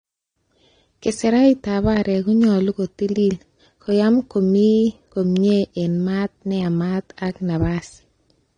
Keserait ab aarek konyolu kotiliil, koyaam ak komi komie en maat neyamat ak napas.